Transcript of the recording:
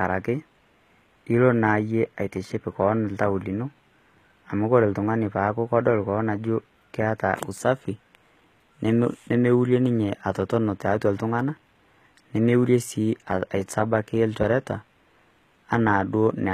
nkarakee ilo naa yie aitiship koon ltau linoo amu kore ltungani peaku kodol koon ajo keata usafii nemeurie ninye atotona taatua ltungana nemeurie sii aisabaki lchoreta ana duo